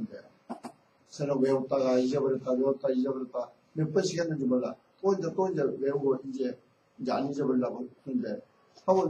돼요. 저는 외웠다가 잊어버렸다 외웠다 잊어버렸다 몇 번씩 했는지 몰라. 또 이제 또 이제 외우고 이제 이제 안 잊어버리려고 하는데 하고